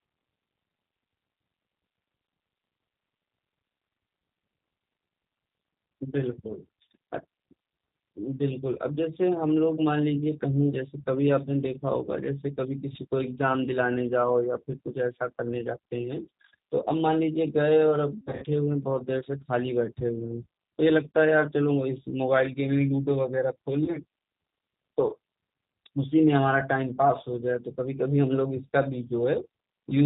बिल्कुल अ- बिल्कुल अब जैसे हम लोग मान लीजिए कहीं जैसे कभी आपने देखा होगा जैसे कभी किसी को एग्जाम दिलाने जाओ या फिर कुछ ऐसा करने जाते हैं तो अब मान लीजिए गए और अब बैठे हुए हैं बहुत देर से खाली बैठे हुए हैं तो ये लगता है यार चलो इस मोबाइल गेम में लूडो वगैरह खोल तो उसी में हमारा टाइम पास हो जाए तो कभी कभी हम लोग इसका भी जो है यूज